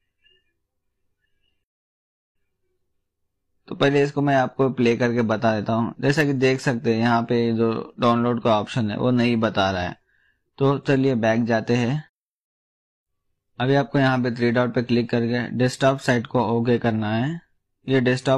तो पहले इसको मैं आपको प्ले करके बता देता हूँ जैसा कि देख सकते हैं यहाँ पे जो डाउनलोड का ऑप्शन है वो नहीं बता रहा है तो चलिए बैक जाते हैं अभी आपको यहाँ पे थ्री डॉट पे क्लिक करके डेस्कटॉप साइट को ओके करना है ये डेस्कटॉप